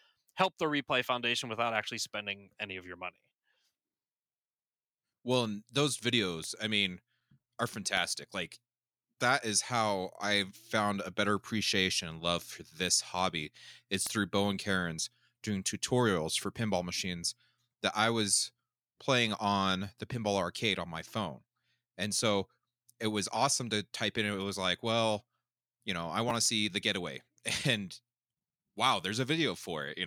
help the Replay Foundation without actually spending any of your money. Well, and those videos, I mean, are fantastic. Like that is how I found a better appreciation and love for this hobby. It's through Bowen Kerins doing tutorials for pinball machines that I was playing on the pinball arcade on my phone. And so it was awesome to type in. It was like, well, you know, I want to see the getaway. And wow, there's a video for it, you